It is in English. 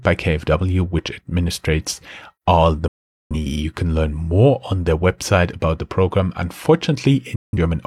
by KFW, which administrates all the You can learn more on their website about the program. Unfortunately, in German